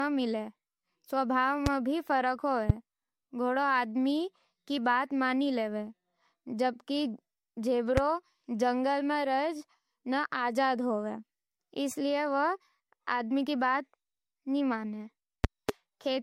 मं मिले। स्वभाव मं भी फरक होवे, घोड़ा आदमी ने मान लेवे, पर जेबरा जंगली अने आजाद होवे। खेती,